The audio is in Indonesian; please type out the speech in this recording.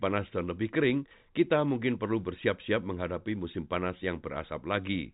panas dan lebih kering, kita mungkin perlu bersiap-siap menghadapi musim panas yang berasap lagi.